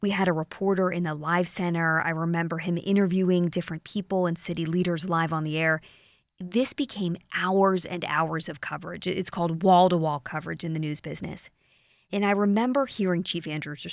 We had a reporter in the live center. I remember him interviewing different people and city leaders live on the air. This became hours and hours of coverage. It's called wall to wall coverage in the news business. And I remember hearing Chief Andrews